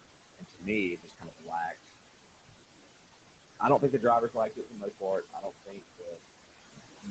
And to me, it just kind of lacked. I don't think the drivers liked it for the most part. I don't think the